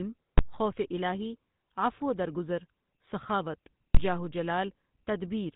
علم، خوف الہٰی، عفو و درگزر، سخاوت، جاہ و جلال، تدبیر